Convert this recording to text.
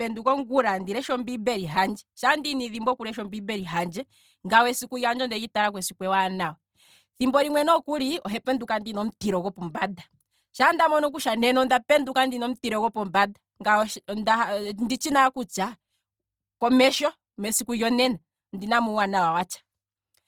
penduka ongula onene ndele andi lesha ombiimbeli handje, shaa ndele inandi dhimbwa oku lesha ombiimbeli handje, nena esiku lyandje ngano ondeli talako esiku ewanawa, thimbo limwe nokuli, ohandi penduka ndina omutilo gopombanda, shaa nda penduka ndina omutilo gopombanda, nena onditshitshi nale kutya komesho ondina uuwanawa watsha,